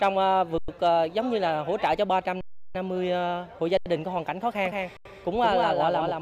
trong ờ, vượt ờ, giống như là hỗ trợ cho 350 hộ gia đình có hoàn cảnh khó khăn cũng là gọi là một chương trình